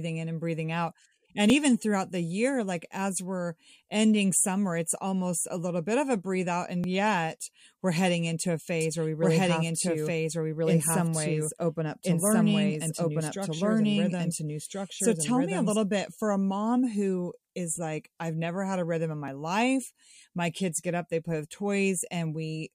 in and breathing out and even throughout the year, like as we're ending summer, it's almost a little bit of a breathe out. And yet we're heading into a phase where we really have to, in some ways, open up to learning and to new structures and rhythms. So tell me a little bit for a mom who is like, I've never had a rhythm in my life. My kids get up, they play with toys, and we,